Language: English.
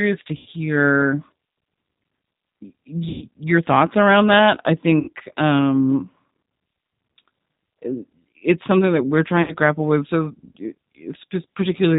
curious to hear y- your thoughts around that. I think um, it's something that we're trying grapple with. So sp- particularly